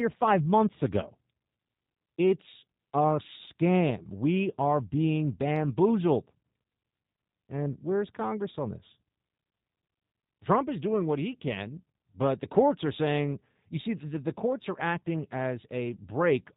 here five months ago. It's a scam. We are being bamboozled. And where's Congress on this? Trump is doing what he can, but the courts are saying, you see, the, the courts are acting as a brake